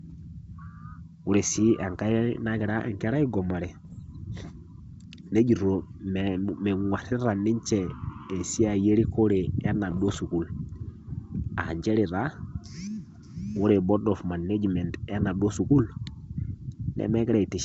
Ore sii enkai nagirai inkera aigomare nejoito meng'warita ninche esiai erikore e naduo sukuul, aa nchere taa ore taa board of management e naduo sukuul, nemegira aitiship